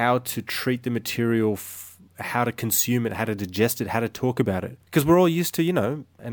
to treat the material, f- how to consume it, how to digest it, how to talk about it. Because we're all used to, you know, and